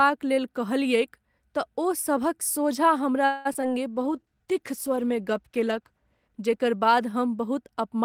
करबाक लेल कहलियैक तँ ओ सभक सोझाँ हमरा संगे बहुत तिक्ख स्वरें गप्प केलक जेकर बाद हम बहुत